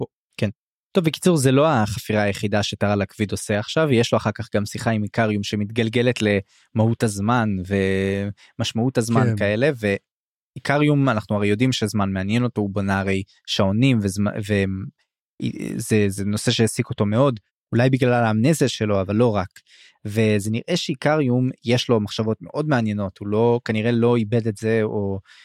טוב בקיצור זה לא החפירה היחידה שטרל לקוויד עושה עכשיו יש לו אחר כך גם שיחה עם איקריום שמתגלגלת למהות הזמן ומשמעות הזמן כן. כאלה ואיקריום אנחנו הרי יודעים שזמן מעניין אותו הוא בנה הרי שעונים וזמן וזה ו... נושא שהעסיק אותו מאוד אולי בגלל האמנזיה שלו אבל לא רק. וזה נראה שאיקריום יש לו מחשבות מאוד מעניינות הוא לא כנראה לא איבד את זה או